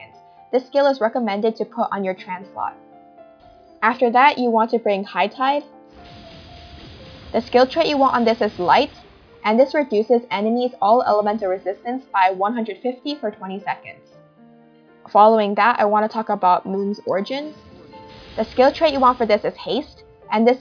This skill is recommended to put on your trans slot. After that, you want to bring High Tide. The skill trait you want on this is Light, and this reduces enemies' all elemental resistance by 150 for 20 seconds. Following that, I want to talk about Moon's origin. The skill trait you want for this is Haste, and this